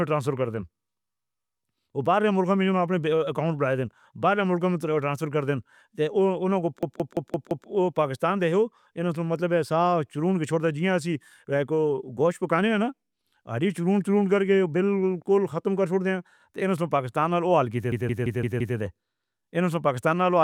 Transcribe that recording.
ٹرانسفر کر دے۔ وہ بیرونی ملک میں اپنے اکاؤنٹ بنا دے۔ بیرونی ملک میں ٹرانسفر کر دے۔ ان پاکستان دیکھو انہوں نے مطلب صاف چھوڑ دے جیسے کوئی گوشت کو کہنا ہے نہ ہری شرن کر کے بالکل ختم کر دے۔ پاکستان نالو حال کی جگہ انہوں نے پاکستان نالو